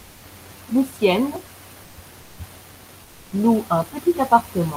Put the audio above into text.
Lucienne loue un petit appartement